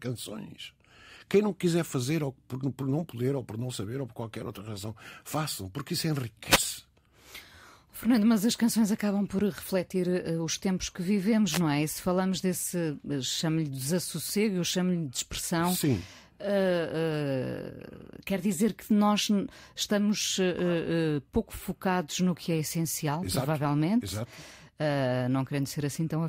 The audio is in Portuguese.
canções. Quem não quiser fazer, ou por, por não poder, ou por não saber, ou por qualquer outra razão, façam, porque isso enriquece. Fernando, mas as canções acabam por refletir uh, os tempos que vivemos, não é? E se falamos desse, eh, chamo-lhe desassossego, eu chamo-lhe dispersão. Sim. Uh, quer dizer que nós estamos pouco focados no que é essencial, Exato. provavelmente. Exato. Uh, não querendo ser assim tão